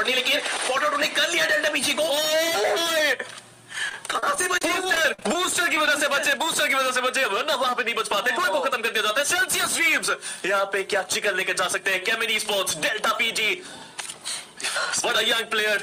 नहीं लेकिन फोटो ने कर लिया डेल्टा पीछे को oh कहां से बचे बूस्टर बूस्टर की वजह से बचे बूस्टर की वजह से बचे वरना वहां पे नहीं बच पाते ट्रॉय को खत्म कर दिया जाता है सेल्सियस वीव्स यहाँ पे क्या चिकन लेके जा सकते हैं कैमिनी sports delta PG what a young player